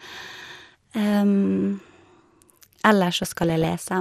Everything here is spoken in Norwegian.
Ellers så skal jeg lese.